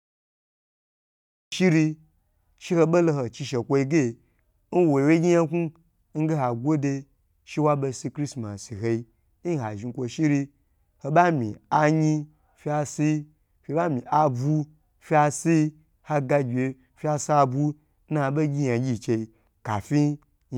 shiri she ho bo lo ho chi she kwo ge nwo wye gye nyakna nge hagode she wa bo si chrstmas nhoi nha zhni kwo shiri ho ba mi ayin fye si bama abu fye si haga gyiwye fe si bu nnabo gyi yan gyi